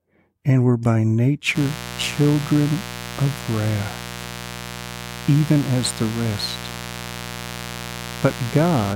and were by nature children of wrath, even as the rest. But God,